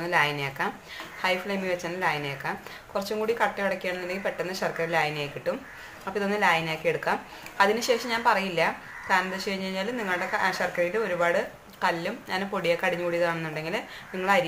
ലായനിയാക്കാം high ഫ്ലെയിമിൽ വെച്ചാണ് ലായനിയാക്കാം കുറച്ചും കൂടി കട്ട അടക്കുകയാണെന്നുണ്ടെങ്കിൽ പെട്ടെന്ന് ശർക്കര ലായനിയായി കിട്ടും അപ്പോൾ ഇതൊന്ന് ലായനിയാക്കി എടുക്കാം അതിനുശേഷം ഞാൻ പറയില്ല കാരണം എന്താ വെച്ച് കഴിഞ്ഞ് കഴിഞ്ഞാൽ നിങ്ങളുടെ ശർക്കരയിൽ ഒരുപാട് കല്ലും ഞാൻ പൊടിയൊക്കെ അടിഞ്ഞുകൂടിയതാണെന്നുണ്ടെങ്കിൽ നിങ്ങൾ